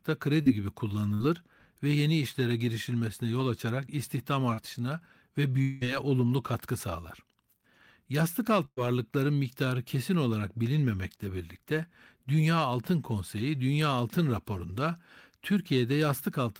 kredi gibi kullanılır ve yeni işlere girişilmesine yol açarak istihdam artışına ve büyümeye olumlu katkı sağlar. Yastık altı varlıkların miktarı kesin olarak bilinmemekle birlikte Dünya Altın Konseyi Dünya Altın raporunda Türkiye'de yastık altında